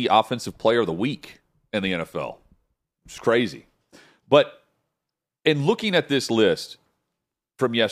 Offensive Player of the Week in the NFL. It's crazy. But in looking at this list from